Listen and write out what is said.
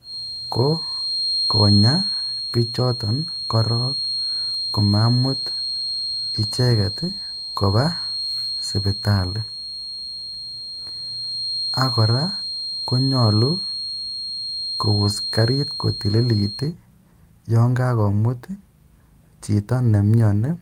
ko konyaa bichoton korong komamut icheket kobaa sibitali ak kora konyolu kous kariit kotililit yoon kakomut chito nemioni